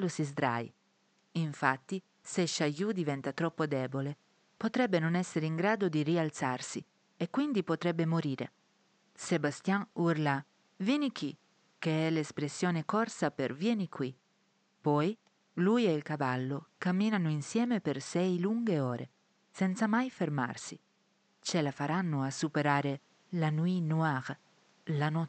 si sdrai. Infatti, se Chaillou diventa troppo debole, potrebbe non essere in grado di rialzarsi e quindi potrebbe morire. Sebastian urla Vieni qui, che è l'espressione corsa per vieni qui. Poi lui e il cavallo camminano insieme per sei lunghe ore, senza mai fermarsi. Ce la faranno a superare la Nuit Noire, la notte